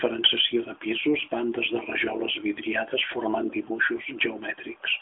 diferenciació de pisos, bandes de rajoles vidriades formant dibuixos geomètrics.